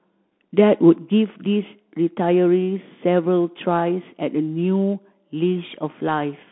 that would give these retirees several tries at a new leash of life